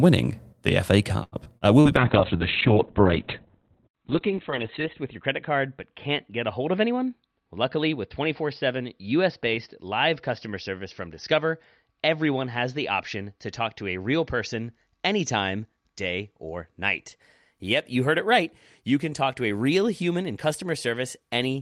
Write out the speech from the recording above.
winning the FA Cup. Uh, we'll be back after the short break. Looking for an assist with your credit card but can't get a hold of anyone? Luckily, with 24 7 US based live customer service from Discover, everyone has the option to talk to a real person anytime, day or night. Yep, you heard it right. You can talk to a real human in customer service